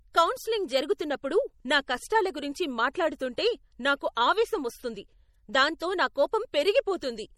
Counselling జరుగుతున్నప్పుడు నా కష్టాల గురించి మాట్లాడుతుంటే నాకు ఆవేశం వస్తుంది. దాంతో నా కోపం పెరిగిపోతుంది.